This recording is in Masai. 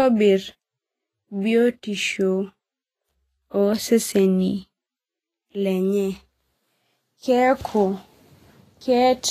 kitobir biotisho oseseni lenye keaku keeta